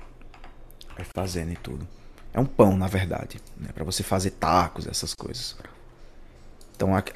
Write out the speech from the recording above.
Vai fazendo e tudo. É um pão, na verdade, né? Para você fazer tacos, essas coisas. Então